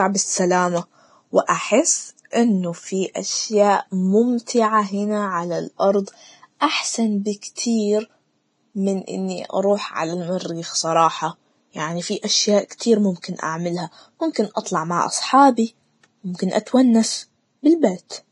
بالسلامة, وأحس إنه في أشياء ممتعة هنا على الأرض, أحسن بكتير من إني أروح على المريخ صراحة, يعني في أشياء كتير ممكن أعملها, ممكن أطلع مع أصحابي, وممكن أتونس بالبيت.